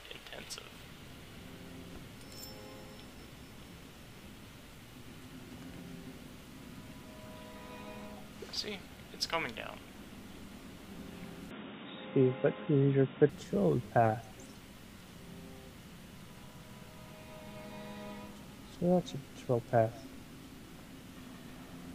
intensive. See, it's coming down. Let's see what is your patrol path? So a troll path.